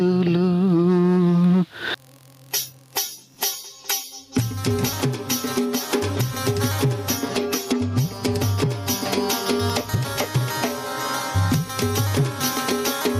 Dulu